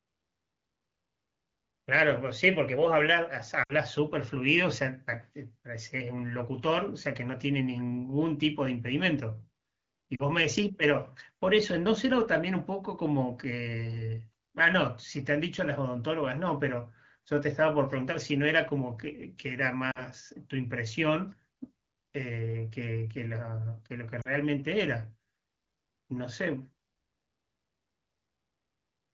Claro, pues sí, porque vos hablas, hablas súper fluido, o sea, pa- te- pareces un locutor, o sea, que no tiene ningún tipo de impedimento. Y vos me decís, pero por eso, ¿no será también un poco como que... Ah, no, si te han dicho las odontólogas, no, pero yo te estaba por preguntar si no era como que, que era más tu impresión eh, que, que la- que lo que realmente era. No sé,